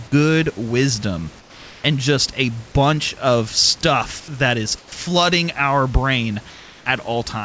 good wisdom and just a bunch of stuff that is flooding our brain at all